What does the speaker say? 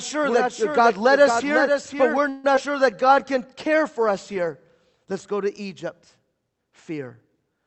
We're not sure that God led us here, but we're not sure that God can care for us here. Let's go to Egypt. Fear.